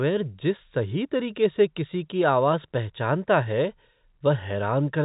जिस सही तरीके से किसी की आवाज़ पहचानता है वह हैरान कर